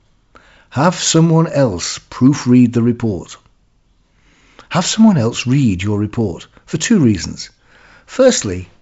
have someone else proofread the report. Have someone else read your report for two reasons. Firstly,